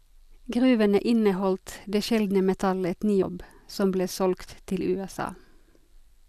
Gruvene inneholdt det sjeldne metallet niob , som ble solgt til USA.